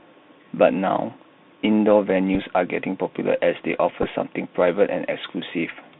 but now indoor venues are getting popular as they offer something private and exclusive